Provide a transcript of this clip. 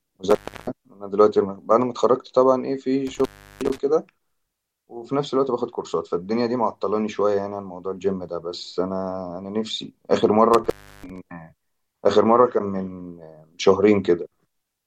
انا دلوقتي م- بعد ما اتخرجت طبعا ايه في وكده وفي نفس الوقت باخد كورسات فالدنيا دي معطلاني شويه يعني عن موضوع الجيم ده بس انا انا نفسي اخر مره اخر مره كان من من شهرين كده